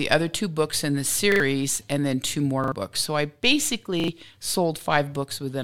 the other two books in the series and then two more books. So I basically sold five books within